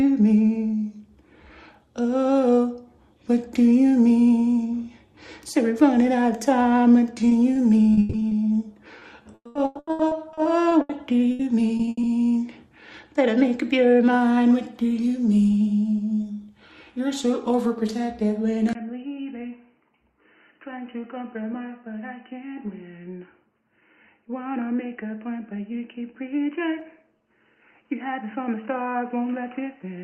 mean? Oh, what do you mean? Say we're running out of time, what do you mean? Oh, oh, oh, what do you mean? Better make up your mind, what do you mean? You're so overprotective when I'm leaving. Trying to compromise, but I can't win. You wanna make a point, but you keep preaching. You had me from the start, won't let this in.